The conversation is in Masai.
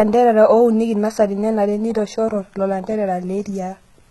ilanterera oounieki nasari nenare netueshoror olanterera leriia.